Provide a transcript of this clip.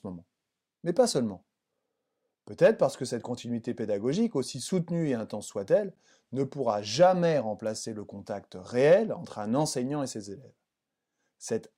moment mais pas seulement. Peut-être parce que cette continuité pédagogique, aussi soutenue et intense soit-elle, ne pourra jamais remplacer le contact réel entre un enseignant et ses élèves. Cette